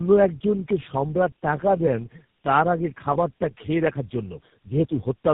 একজনকে সম্রাট টাকা দেন তার আগে খাবারটা খেয়ে দেখার জন্য, যেহেতু হত্যার